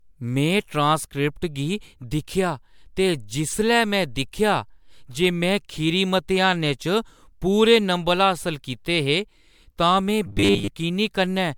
में ट्रांसक्रिप्ट गी दिक्खेआ ते जिसलै में दिक्खेआ जे में खीरी मतेहानै च पूरे नंबर हासल कीते हे, तां में बेयकीनी कन्नै